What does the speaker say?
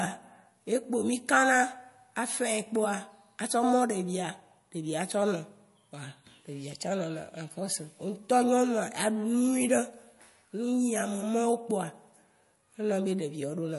ye kpo mi kãna, a fèɛ kpoa, a tsɔ mɔ̃ ɖévia, ɖévia a tso nu. Kpoa, ɖévia tsa nɔna en ƒorce. Wó ŋ'tɔ nyɔnua, a ɖunu nyuiɖe. Nu nyiamè mawo kpoa, éna bé ɖeviwo ɖona